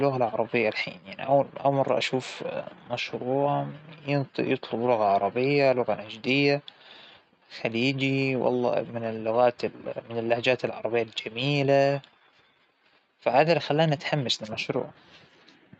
-هم خلاص هم إجوا ما عندى مشاريع بعد هكذا.